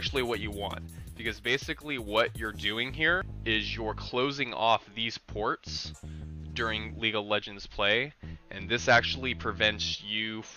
actually what you want because basically what you're doing here is you're closing off these ports during League of Legends play and this actually prevents you